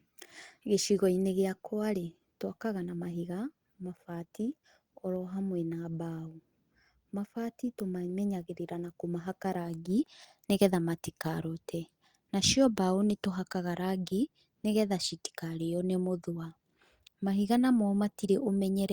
Gĩcigo-inĩ gĩakwa-rĩ, twakaga na mahiga, mabati, orohamwe na mbaũ. Mabati tũmamenyagĩrĩra na kũhaka rangi nĩgetha matikarute, nacio mbaũ nĩtũhakaga rangi, nĩgetha citikarĩo nĩ mũthũa. Mahiga namo matirĩ ũmenyereri